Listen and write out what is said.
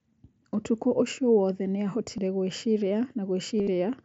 ũtukũ ũcio wothe niahotire gwĩciria na gwĩciria